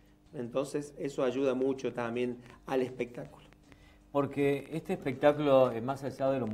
Entonces, eso ayuda mucho también al espectáculo. Porque este espectáculo, eh, más allá de lo